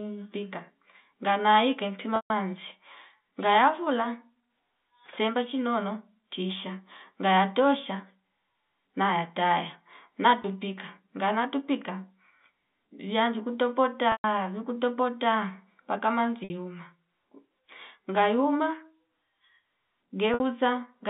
pika ngana ike mpima manzi ngaya vula sembechi nono tisha ngaya tosha nayataya natupika ngana tupika vyanzu kutopotaa vi kutopota paka manzi yeuma ngayuma geuza